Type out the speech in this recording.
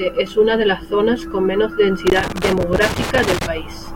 es una de las zonas con menos densidad demográfica del país.